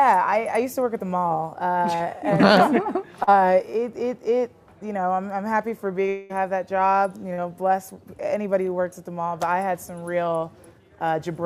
yeah, I, I, used to work at the mall. Uh, and, uh, it, it, it, you know, I'm, I'm happy for being have that job. You know, bless anybody who works at the mall. But I had some real uh,